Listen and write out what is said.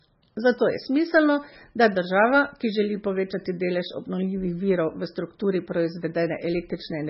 Zato je smiselno, da država, ki želi povečati delež obnovljivih virov v strukturi proizvedene električne